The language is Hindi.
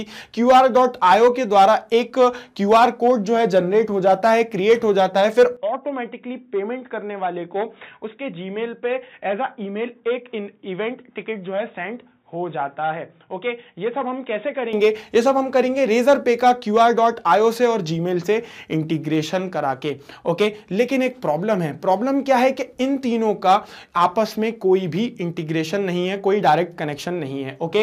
क्यू के द्वारा एक क्यू कोड जो है जनरेट हो जाता है क्रिएट हो जाता है फिर ऑटोमेटिकली पेमेंट करने वाले को उसके जीमेल पे एज अ ईमेल मेल एक इवेंट टिकट जो है सेंड हो जाता है ओके ये सब हम कैसे करेंगे ये सब हम करेंगे रेजर पे का क्यू आर डॉट आईओ से और मेल से इंटीग्रेशन करा के ओके लेकिन एक प्रॉब्लम है प्रॉब्लम क्या है कि इन तीनों का आपस में कोई भी इंटीग्रेशन नहीं है कोई डायरेक्ट कनेक्शन नहीं है ओके